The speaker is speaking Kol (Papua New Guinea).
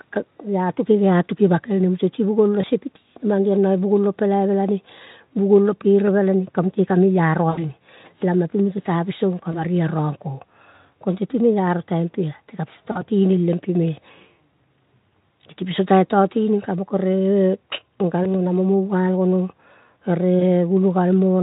gea tuke gea tuke bakel ne. Mute ti bugolo ose pitine mang geong na bugolo pelaive lane bugolo pereve lene. Ka mute ka meiaro lama ping mute ta biso ong ka bari arang kong. Konteti neiaro taimpea. Te ka piso tatining lempe me. Ti piso tai tatining kamo kere galmo namo moval gonong ere gulogal momang